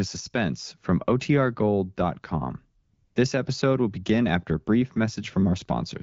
Suspense from OTRGold.com. This episode will begin after a brief message from our sponsors.